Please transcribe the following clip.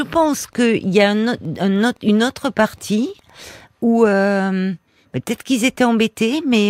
pense qu'il y a une autre partie où euh, peut-être qu'ils étaient embêtés,